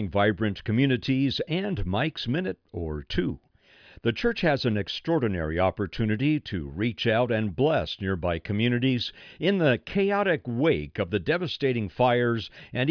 Vibrant Communities and Mike's Minute or Two. The church has an extraordinary opportunity to reach out and bless nearby communities in the chaotic wake of the devastating fires and